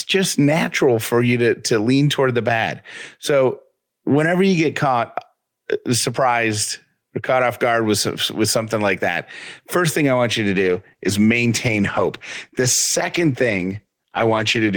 just natural for you to, to lean toward the bad. So whenever you get caught uh, surprised or caught off guard with, with something like that, first thing I want you to do is maintain hope. The second thing I want you to